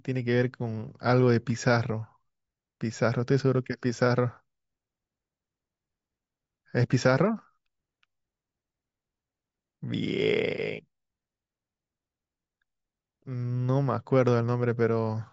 tiene que ver con algo de Pizarro. Pizarro, estoy seguro que es Pizarro. ¿Es Pizarro? Bien. No me acuerdo el nombre, pero